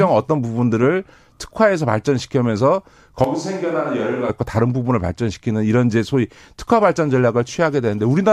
특정 어떤 부분들을 특화해서 발전시키면서 거기서 생겨나는 열을 갖고 다른 부분을 발전시키는 이런 이제 소위 특화 발전 전략을 취하게 되는데